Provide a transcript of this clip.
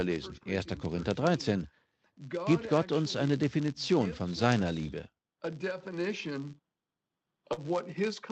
weiterlesen, 1. Korinther 13, gibt Gott uns eine Definition von seiner Liebe. Er